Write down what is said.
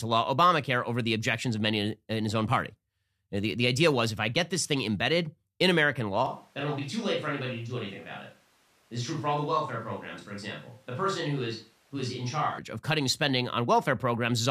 law Obamacare over the objections of many in his own party. The, the idea was if I get this thing embedded, in American law, then it'll be too late for anybody to do anything about it. This is true for all the welfare programs, for example. The person who is who is in charge of cutting spending on welfare programs is